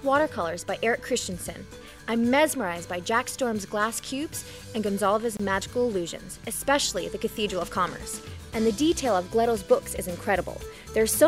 watercolors by Eric Christensen, I'm mesmerized by Jack Storm's glass cubes and Gonsalves's magical illusions, especially the Cathedral of Commerce. And the detail of Gletto's books is incredible. There are so